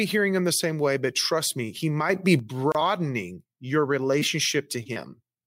be hearing him the same way, but trust me, he might be broadening your relationship to him.